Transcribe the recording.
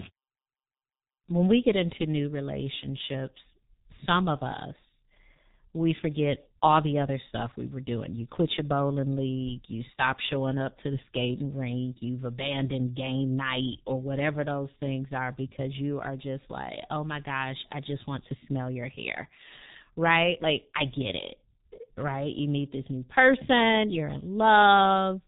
When we get into new relationships, some of us, we forget all the other stuff we were doing. You quit your bowling league, you stop showing up to the skating rink, you've abandoned game night or whatever those things are because you are just like, oh my gosh, I just want to smell your hair. Right? Like, I get it right? You meet this new person, you're in love.